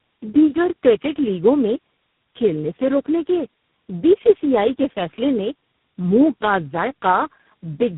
دیگر کرکٹ لیگوں میں کھیلنے سے روکنے کے بی سی سی آئی کے فیصلے نے منہ کا ذائقہ